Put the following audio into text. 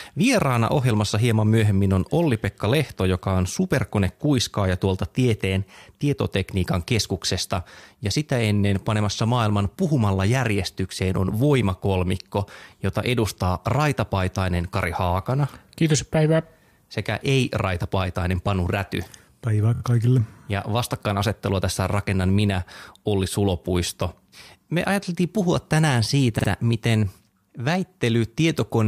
Vieraana ohjelmassa hieman myöhemmin on Olli-Pekka Lehto, joka on superkonekuiskaaja tuolta tieteen tietotekniikan keskuksesta. Ja sitä ennen panemassa maailman puhumalla järjestykseen on voimakolmikko, jota edustaa raitapaitainen Kari Haakana. Kiitos päivää. Sekä ei-raitapaitainen Panu Räty. Päivää kaikille. Ja vastakkainasettelua tässä rakennan minä, Olli Sulopuisto. Me ajateltiin puhua tänään siitä, miten väittely tietokoneiden